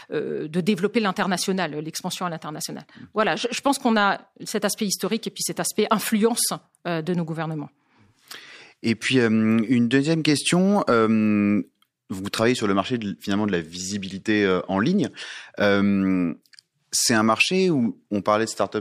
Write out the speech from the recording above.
de développer l'international, l'expansion à l'international. Voilà, je, pense qu'on a cet aspect historique et puis cet aspect influence de nos gouvernements. Et puis, une deuxième question vous travaillez sur le marché finalement de la visibilité en ligne c'est un marché où on parlait de Startup